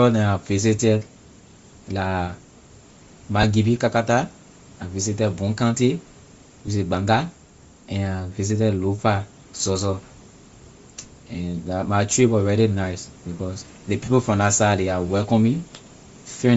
neh I visited la margibi kakata I visited bong county which is gbarnga and I visited lofa zorzor and my trip was really nice but the people from that side they are welcoming friendly